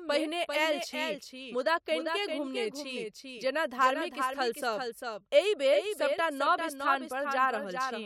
गाममे पहिने आयल छी मुदा कनिके घूमने छी जेना धार्मिक स्थल सब, एहि बेर सबटा नव स्थान पर जा